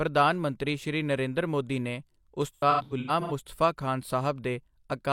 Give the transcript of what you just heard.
ਪ੍ਰਧਾਨ ਮੰਤਰੀ, ਸ਼੍ਰੀ ਨਰਿੰਦਰ ਮੋਦੀ ਨੇ ਉਸਤਾਦ ਗ਼ੁਲਾਮ ਮੁਸਤਫਾ ਖਾਨ ਸਾਹਬ ਦੇ ਅਕਾਲ